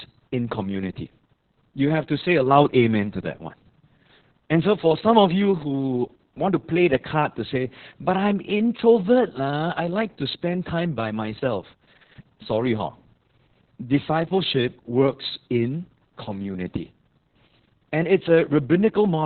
in community. You have to say a loud amen to that one. And so, for some of you who want to play the card to say, but I'm introvert, lah. I like to spend time by myself. Sorry, huh? Discipleship works in community. And it's a rabbinical model.